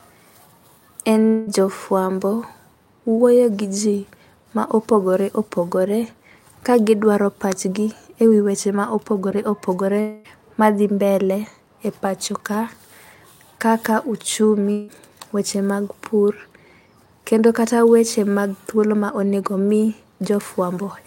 en jofwambo wuoyo gi jii ma opogore opogore ka gidwaro pachgi ewi weche ma opogore opogore madhi mbele e pacho ka kaka uchumi, weche mag pur kendo kata weche mag thuolo ma onego mi jofwambo